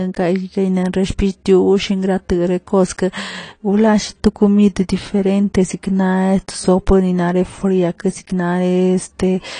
nen guey guenley xítiush kangrate rekoskə, wlallii to komid diferente sikna to sopə ninare fría sokna este